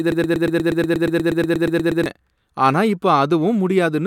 நனைச்சேன், ஆனா இப்ப அதுவும் முடியாதுன்னு